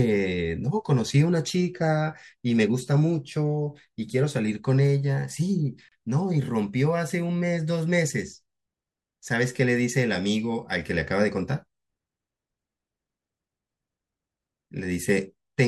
oye, no, conocí a una chica y me gusta mucho y quiero salir con ella. Sí, no, y rompió hace un mes, dos meses. ¿Sabes qué le dice el amigo al que le acaba de contar? Le dice, ten